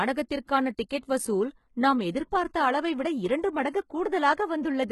நாடகத்திற்கான ticket வசூல் நாம் எதிர்பார்த்த அளவைவிட இரண்டு மடங்கு கூடுதலாக வந்துள்ளது